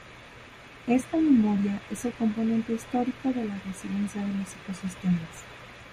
Esta memoria es el componente histórico de la resiliencia de los ecosistemas.